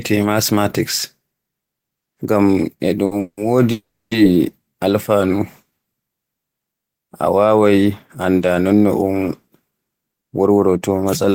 mathematics, ngam e ɗun wodi alfanu a waawai anda non no un worworoto matsala